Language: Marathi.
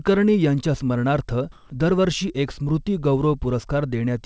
कुलकर्णी यांच्या स्मरणार्थ दरवर्षी एक स्मृ्ति गौरव पुरस्कार देण्यात